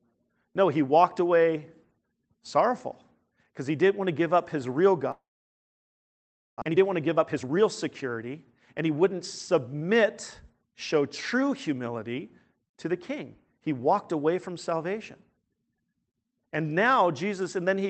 No, he walked away sorrowful because he didn't want to give up his real God and he didn't want to give up his real security and he wouldn't submit show true humility to the king. He walked away from salvation. And now Jesus, and then he,